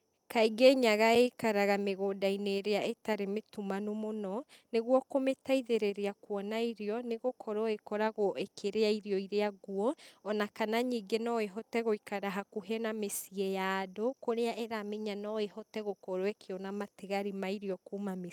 Kaingĩ nyaga ĩikaraga mĩgũnda-inĩ ĩrĩa ĩtarĩ mĩtumanu mũno, nĩguo kũmĩteithĩrĩria kuona irio, nĩgũkorwo ĩkoragwo ĩkĩrĩa irio iria nguo, ona kana ningĩ no ĩhote gũĩkara hakuhĩ na mĩciĩ ya andũ kũrĩa ĩramenya no ĩhote gũkorwo ĩkĩona matigari ma irio kuma